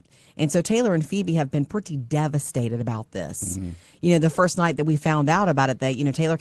and so taylor and phoebe have been pretty devastated about this mm-hmm. you know the first night that we found out about it that you know taylor